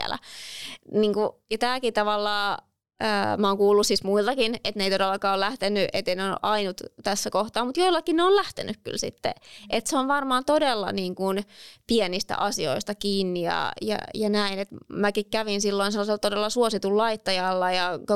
vielä. Niinku, ja tämäkin tavallaan Öö, mä oon kuullut siis muiltakin, että ne ei todellakaan ole lähtenyt, että ne on ainut tässä kohtaa, mutta joillakin ne on lähtenyt kyllä sitten. Et se on varmaan todella niin kuin pienistä asioista kiinni ja, ja, ja näin. Et mäkin kävin silloin sellaisella todella suositun laittajalla, ja